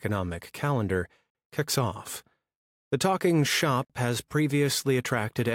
economic calendar, kicks off. The Talking Shop has previously attracted